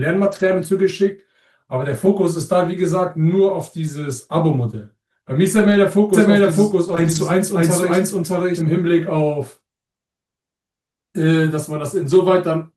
Lernmaterialien zugeschickt. Aber der Fokus ist da, wie gesagt, nur auf dieses Abo-Modell. Bei mir ist ja mehr der Fokus auf dieses eins zu eins Unterricht im Hinblick auf äh, dass man das insoweit dann